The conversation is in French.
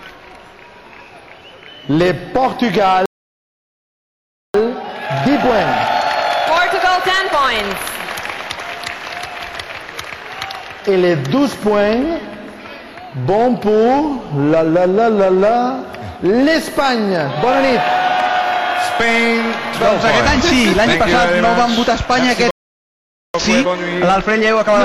Les Portugal, 10 points. Portugal, 10 points. Et les 12 points, bon pour la la la l'Espagne. Bonne nuit. Spain, doncs aquest any sí, l'any passat no van votar Espanya, aquest sí. L'Alfred Lleu acaba